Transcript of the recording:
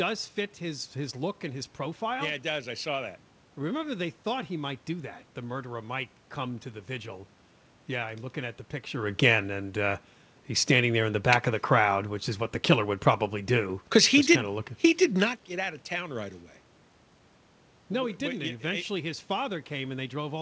does fit his his look and his profile. Yeah, it does. I saw that. Remember, they thought he might do that. The murderer might come to the vigil. Yeah, I'm looking at the picture again, and uh, He's standing there in the back of the crowd, which is what the killer would probably do. Because he did. He did not get out of town right away. No, he didn't. Wait, eventually, it, his father came, and they drove all